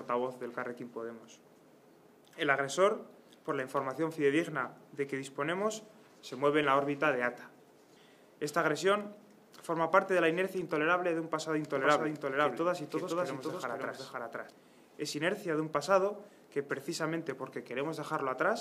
portavoz del Carrequín Podemos. El agresor, por la información fidedigna de que disponemos, se mueve en la órbita de ATA. Esta agresión forma parte de la inercia intolerable de un pasado intolerable, que todas y todos queremos dejar atrás. Es inercia de un pasado que precisamente porque queremos dejarlo atrás,